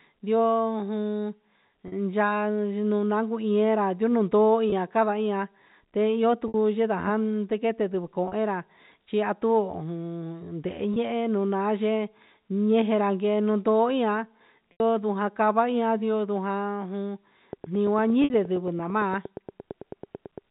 ndioo yaa un nancu higuera gunu ndoo ian cava ian ten iyo tucu yeda an nde quete tucu era chia tu ndehe ehe un naan yee un yee ndoo iha yoo ndu jacava iha yee ndiu ndoo ja juun iundainde ndivɨ na maan.